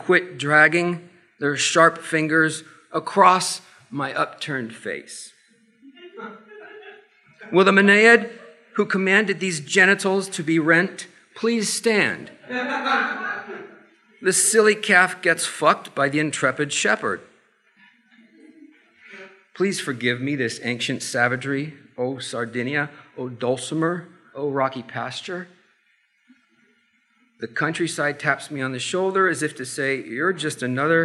quit dragging their sharp fingers across my upturned face. Will the Maenad who commanded these genitals to be rent please stand? The silly calf gets fucked by the intrepid shepherd. Please forgive me this ancient savagery, O Sardinia, O Dulcimer, O rocky pasture. The countryside taps me on the shoulder as if to say, You're just another